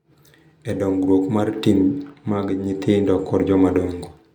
E dongruok mar tim mag nyithindo kod jomadongo.